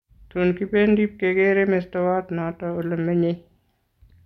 Tun kipendi pkekere mestowot noto ole menye